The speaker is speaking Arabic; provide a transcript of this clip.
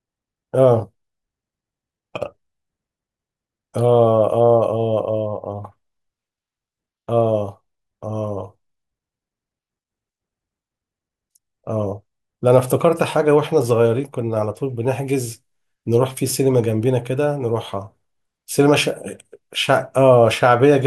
اه اه اه اه اه اه اه اه اه لا انا افتكرت حاجة واحنا صغيرين كنا على طول بنحجز نروح في سينما جنبينا كده نروحها سينما شع... شع... اه شعبية